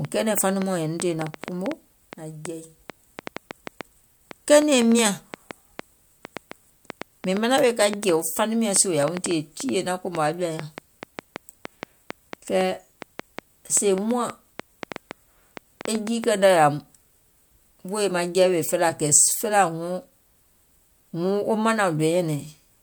mùŋ kɛɛnɛ̀ŋ faniŋ mɔɔ̀ŋ nyɛ̀nuuŋ naŋ kuunò naŋ jɛi, kɛɛ nɛ̀ɛŋ miȧŋ mìŋ manaŋ weè ka jèè faniŋ miɔ̀ŋ sìwè yàwuuŋ tìyèe tiiyè è naŋ kòmò aŋ jɔ̀ȧ nyaŋ, kɛɛ sèè muȧŋ e jiikɛ̀ɛiŋ nɛ̀ yȧùm wèè maŋ jɛi wèè felaaȧ kɛ̀ felaaȧ wuŋ wo manȧŋ wò do yɛi nyɛ̀nɛ̀ŋ,